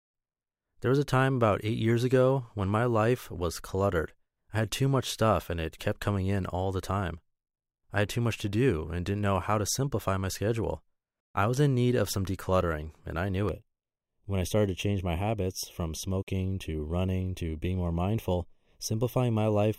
There was a time about eight years ago when my life was cluttered. I had too much stuff and it kept coming in all the time. I had too much to do and didn't know how to simplify my schedule. I was in need of some decluttering and I knew it. When I started to change my habits from smoking to running to being more mindful, simplifying my life